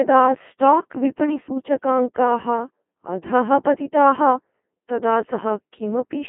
यदा स्टाक् विपणिसूचकाङ्काः अधः पतिताः तदा सः किमपि